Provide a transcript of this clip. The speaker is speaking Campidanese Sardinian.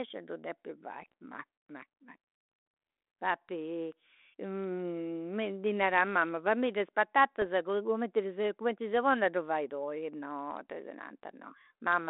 a ddu depi fai, mai mai, mai. Infati ddi narà, mama faimidda is patatas cumenti cumenti ses bona a ddu fai tui, no, tesinanta, no. Mama